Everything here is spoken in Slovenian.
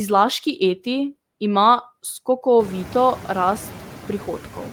Izlaški Eti ima skokovito rast prihodkov.